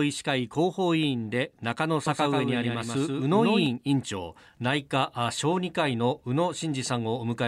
医師会広報委員で中野坂上にあります宇野委員委員長内科小児科医の宇野真二さんをお迎